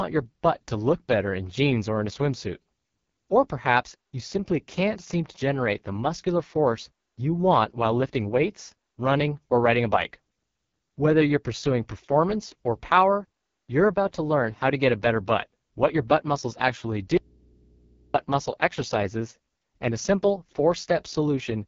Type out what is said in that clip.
want your butt to look better in jeans or in a swimsuit. Or perhaps you simply can't seem to generate the muscular force you want while lifting weights, running, or riding a bike. Whether you're pursuing performance or power, you're about to learn how to get a better butt, what your butt muscles actually do, butt muscle exercises, and a simple four step solution